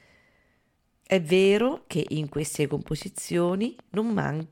È vero che in queste composizioni non mancano